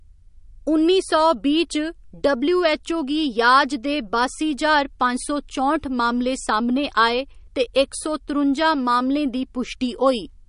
उन्नी सौ बीह्‌ च, डब्लू.ऐच्च.ओ. गी याज दे बासी ज्हार पंज सौ चौंठ मामले सामनै आए ते इक सौ त्रुंजा मामलें दी पुश्टी होई।